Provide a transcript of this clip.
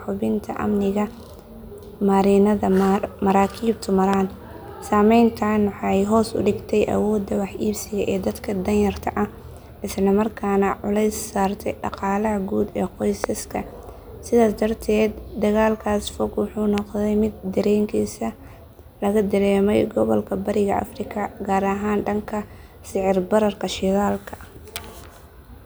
hubinta amniga marinnada maraakiibtu maraan. Saameyntan waxay hoos u dhigtay awoodda wax iibsiga ee dadka danyarta ah isla markaana culays saartay dhaqaalaha guud ee qoysaska. Sidaas darteed dagaalkaas fog wuxuu noqday mid dareenkiisa laga dareemay gobalka Bariga Afrika, gaar ahaan dhanka sicir bararka shidaalka.